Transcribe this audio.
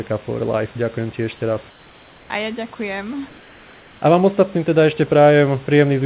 for Life. Ďakujem ti ešte raz. A ja ďakujem. A vám ostatným teda ešte prajem príjemný